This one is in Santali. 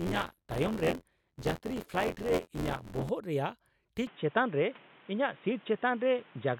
ᱤᱧᱟᱹᱜ ᱛᱟᱭᱚᱢ ᱨᱮᱱ ᱡᱟᱛᱨᱤ ᱯᱷᱞᱟᱭᱤᱴ ᱨᱮ ᱤᱧᱟᱹᱜ ᱵᱚᱦᱚᱜ ᱨᱮᱭᱟᱜ ᱴᱷᱤᱠ ᱪᱮᱛᱟᱱ ᱨᱮ ᱤᱧᱟᱹᱜ ᱥᱤᱴ ᱪᱮᱛᱟᱱ ᱨᱮ ᱡᱟᱸᱜᱟᱭ